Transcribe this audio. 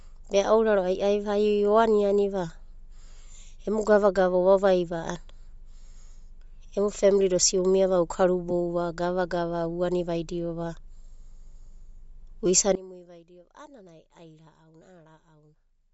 a ourara ai'ai, ai o aniani va. Emu gava gava ovavaiva ana. Emu femli osidi u miava, u karubouva, gava gava u ani vaidiova uisanimui vaidiova anana ra'au na.